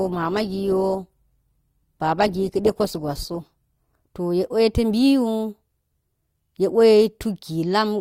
de kos gwaso to ye kwaita mbi woo ye kwai tukai gi lam